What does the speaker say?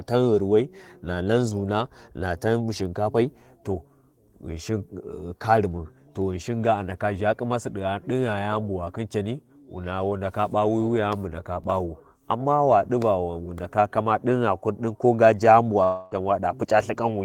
tan Ghinwai, na nan ʒuna na tan shinkafai, to Ghinshin karimuni, to ghinshi ga andaka ʒha ƙinasi dighan ɗin gha yini bu wa khin cani, wuna wu ndaka P’a wi wiyani bu ndaka ɗingha kurɗin koga jani bu wa can waɗa puc’a Lthiƙanwi,